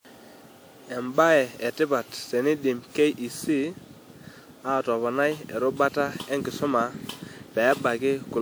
Embae etipat teneidim KEC ataoponai erubata enkisuma peebaiki